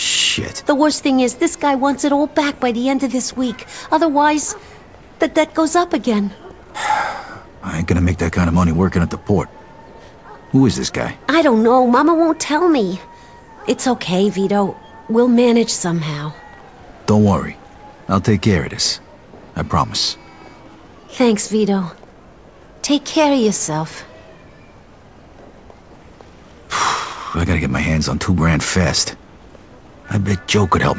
Shit. The worst thing is, this guy wants it all back by the end of this week. Otherwise, the debt goes up again. I ain't gonna make that kind of money working at the port. Who is this guy? I don't know. Mama won't tell me. It's okay, Vito. We'll manage somehow. Don't worry. I'll take care of this. I promise. Thanks, Vito. Take care of yourself. I gotta get my hands on two grand fast. I bet Joe could help